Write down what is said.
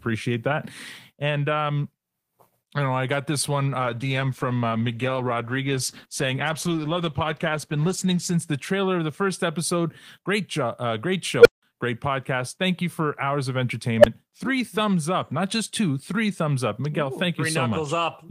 appreciate that. And um, know, I got this one uh, DM from uh, Miguel Rodriguez saying, "Absolutely love the podcast. Been listening since the trailer of the first episode. Great job, uh, great show, great podcast. Thank you for hours of entertainment. Three thumbs up, not just two. Three thumbs up, Miguel. Ooh, thank you so much. Three knuckles up.